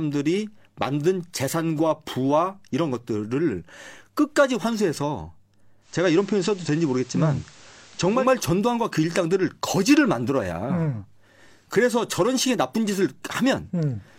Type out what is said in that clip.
사람들이 만든 재산과 부와 이런 것들을 끝까지 환수해서 제가 이런 표현 써도 되는지 모르겠지만 음. 정말 전두환과 그 일당들을 거지를 만들어야 음. 그래서 저런 식의 나쁜 짓을 하면 음.